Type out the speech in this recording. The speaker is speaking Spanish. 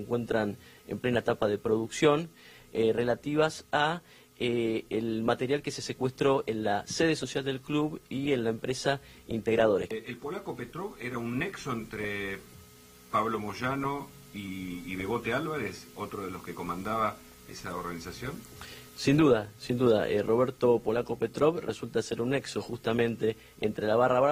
encuentran en plena etapa de producción, eh, relativas a eh, el material que se secuestró en la sede social del club y en la empresa Integradores. Eh, el polaco Petrov era un nexo entre Pablo Moyano y, Bebote Álvarez, otro de los que comandaba esa organización. Sin duda, sin duda. Eh, Roberto Polaco Petrov resulta ser un nexo justamente entre la barra brava,